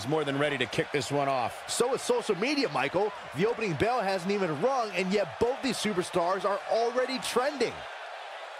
more than ready to kick this one off. So is social media, Michael. The opening bell hasn't even rung, and yet both these superstars are already trending.